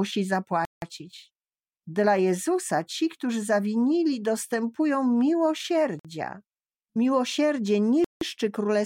musi zapłacić. Dla Jezusa ci, którzy zawinili, dostępują miłosierdzia. Miłosierdzie niszczy królestwo